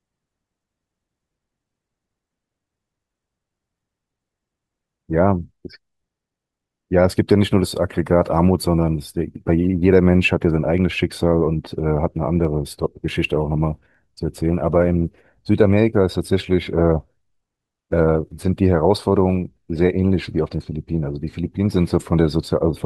Ja, es- ja, es gibt ja nicht nur das Aggregat Armut, sondern es, bei je- jeder Mensch hat ja sein eigenes Schicksal und äh, hat eine andere Sto Geschichte auch nochmal zu erzählen. Aber in Südamerika ist tatsächlich, äh, äh, sind die Herausforderungen sehr ähnlich wie auf den Philippinen. Also die Philippinen sind so von der Sozial, also